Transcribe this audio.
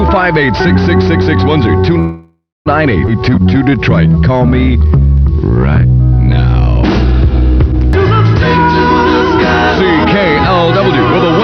258 or 298-8822 Detroit. Call me right